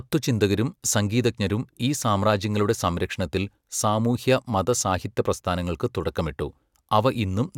തത്ത്വചിന്തകരും സംഗീതജ്ഞരും ഈ സാമ്രാജ്യങ്ങളുടെ സംരക്ഷണത്തിൽ സാമൂഹ്യ, മത, സാഹിത്യ പ്രസ്ഥാനങ്ങൾക്ക് തുടക്കമിട്ടു, അവ ഇന്നും